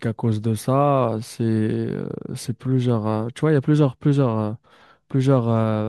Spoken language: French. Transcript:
à cause de ça. C'est, euh, c'est plusieurs, euh, tu vois, il y a plusieurs, plusieurs, euh, plusieurs euh,